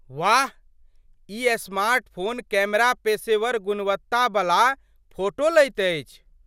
वाह! ई smartphone camera पेशेवर गुणवत्ता बला फोटो लैत अछि।